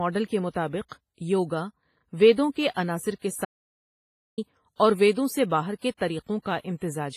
model کے مطابق، یوگا ویدوں کے عناصر کے ساتھ اور ویدوں سے باہر کے طریقوں کا امتزاج